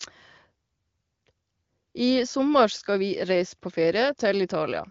I sommer skal vi reise på ferie til Italia.